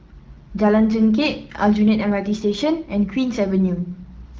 Jalan Chengkek Aljunied M R T Station and Queen's Avenue